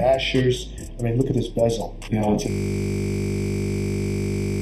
Asschers. I mean, look this bezel. You know, it's